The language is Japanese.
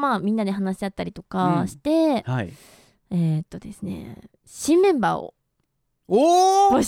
まあみんなで話し合ったりとかして、うん、はい、えっとですね新メンバーを募